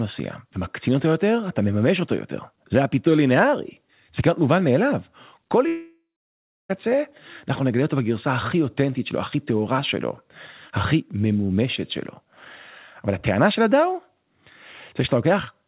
מסוים, ומקצין אותו יותר, אתה מממש אותו יותר. זה הפיתוי לינארי. זה כמעט מובן מאליו. כל הקצה, אנחנו נגלה אותו בגרסה הכי אותנטית שלו, הכי טהורה שלו, הכי ממומשת שלו. אבל הטענה של הדאו, זה שאתה לוקח